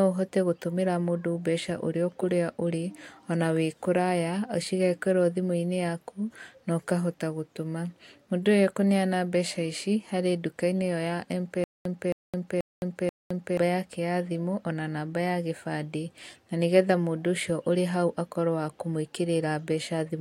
ũhote gũtũmĩra mũndũ mbeca ũrĩo kũrĩa ũrĩ, ona wĩ kũraya, cigekĩrwo thimũ-inĩ yaku, na ũkahota gũtũma. Mũndũ ũyũ ekũneana mbeca ici harĩ nduka-inĩ ĩyo ya M-pesa, namba yake ya thimũ ona namba ya gĩbandĩ na nĩgetha mũndũ ũcio ũrĩ hau akorwo wa kũmũĩkĩrĩra mbeca